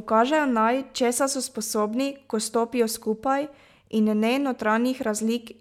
Pokažejo naj, česa so sposobni, ko stopijo skupaj, in ne notranjih razlik,